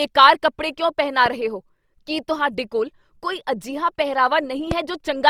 ਬੇਕਾਰ ਕੱਪੜੇ ਕਿਉਂ ਪਹਿਨਾ ਰਹੇ ਹੋ? ਕੀ ਤੁਹਾਡੇ ਕੋਲ ਕੋਈ ਅਜਿਹਾ ਪਹਿਰਾਵਾ ਨਹੀਂ ਹੈ ਜੋ ਚੰਗਾ